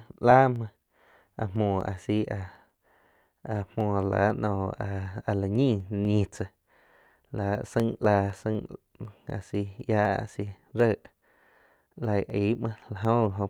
la muoh áh muoh a si ah muoh la nóh áh la ñiin ñi tzá saing asi, yia asi ré laig aig mhuo la go gi oh asi